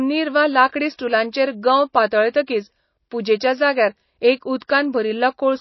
जमनीर वा लाकडी स्टूलाचेर गंव पातळायतकीच पुजेच्या जाग्यार एक उदकान भरिल्लो कोळसो